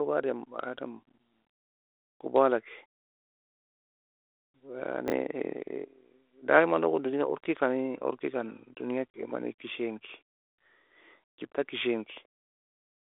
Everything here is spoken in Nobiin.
log adem adem gubala ke, yani daymana gon dunyalon orky kani orkikan dunya ki many keshangi, jitta keshangi,